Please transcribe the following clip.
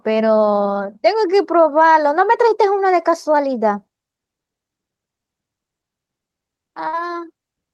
pero tengo que probarlo. ¿No me trajiste uno de casualidad? Ah,